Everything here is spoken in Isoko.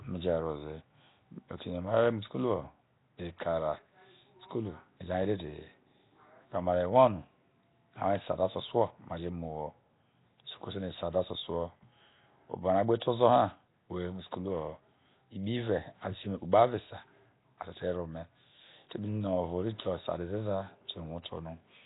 me je ro ze oke no ma je mu isu kulu ho ekara sukulu ejaye dede he primary one oye sada he ososuo ma je muho isoko re sei no esada ososuo obo ra gbe te ozo ha were mu isukulu hoho ikpe ive asio ome ikpe avo esa a te te re ho ome te no ovo ri te esada ezeza me te wui oto no